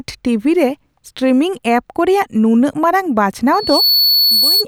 TV ᱨᱮ streaming ᱮᱹᱯᱠᱚᱨᱮᱭᱟᱜ ᱱᱩᱱᱟᱹᱜ ᱢᱟᱨᱟᱝ ᱵᱟᱪᱷᱱᱟᱣ ᱫᱚ ᱵᱟᱹᱧ